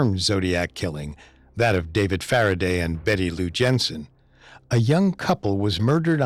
Zodiac killing, that of David Faraday and Betty Lou Jensen, a young couple was murdered